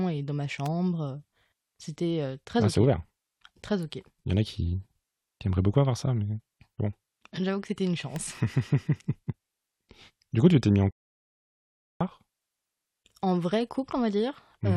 et dans ma chambre. Euh, c'était très ah, C'est ouvert. Très ok. Il y en a qui, qui aimeraient beaucoup avoir ça, mais bon. J'avoue que c'était une chance. du coup, tu t'es mis en tard En vrai couple, on va dire Mmh